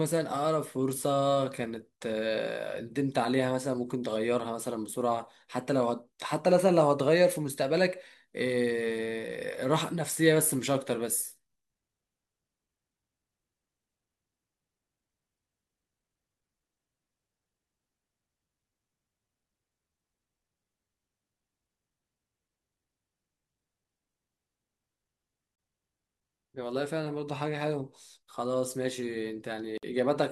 مثلا أقرب فرصة كانت آه، ندمت عليها مثلا ممكن تغيرها مثلا بسرعة حتى لو هت... حتى مثلا لو هتغير في مستقبلك آه، راحة نفسية بس مش أكتر بس يعني والله فعلا برضه حاجة حلوة خلاص ماشي أنت يعني إجاباتك